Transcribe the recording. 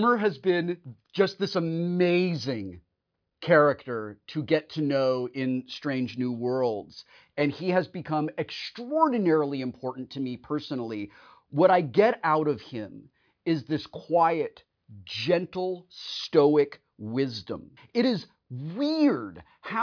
Hemmer has been just this amazing character to get to know in Strange New Worlds, and he has become extraordinarily important to me personally. What I get out of him is this quiet, gentle, stoic wisdom. It is weird how